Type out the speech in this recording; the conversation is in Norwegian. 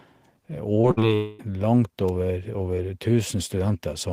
årlig langt over over tusen studenter